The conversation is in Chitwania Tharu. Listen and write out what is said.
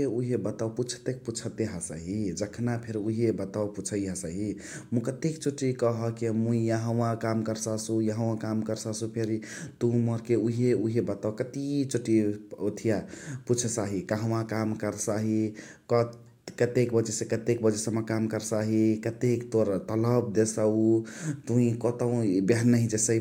उहे बाटवा पुछतेक पुछ्हेट हसही । जखाने फेरी उहे बाटवा पुछै हसही । मुइ कतेक चोती कहके यहावाअ काम कर्साहु फेरी यहावाअ काम कर्सासु फेरी । तुइ मोरके उहे उहे बाटवा कते चोती ओथिया पुछसाही कहवा काम कर्साही कतेक बजे से कतेक बजे सम्म काम कर्साही । कतेक तोर तलब देसउ । तुइ कतौ बेहनही जेसही